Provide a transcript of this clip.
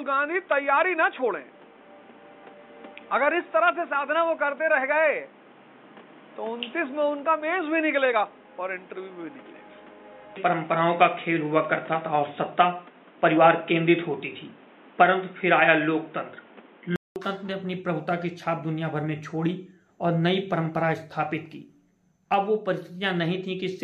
गांधी तैयारी ना छोड़ें अगर इस तरह से साधना वो करते रह गए तो उनतीस में उनका मेंस भी निकलेगा और इंटरव्यू भी निकलेगा परंपराओं का खेल हुआ करता था और सत्ता परिवार केंद्रित होती थी परंतु फिर आया लोकतंत्र लोकतंत्र ने अपनी प्रभुता की छाप दुनिया भर में छोड़ी और नई परंपरा स्थापित की अब वो परिस्थितियां नहीं थी कि